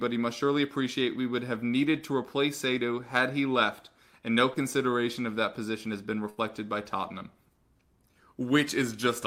but he must surely appreciate we would have needed to replace Saido had he left, and no consideration of that position has been reflected by Tottenham. Which is just a